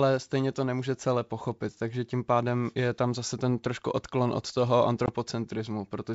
ale stejně to nemůže celé pochopit, takže tím pádem je tam zase ten trošku odklon od toho antropocentrismu, protože